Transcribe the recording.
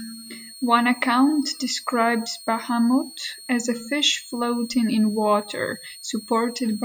One account describes Bahamut as a fish floating in water, supported by